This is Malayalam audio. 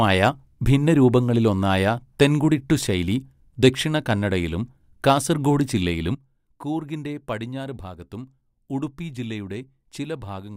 ഭിന്നരൂപങ്ങളിലൊന്നായ തെൻകുടിട്ടു ശൈലി, ദക്ഷിണകന്നഡയിലും, കാസർഗോഡ് ജില്ലയിലും, കൂർഗിൻ്റെ പടിഞ്ഞാറുഭാഗത്തും, ഉഡുപ്പിജില്ലയുടെ ചില ഭാഗങ്ങളിലും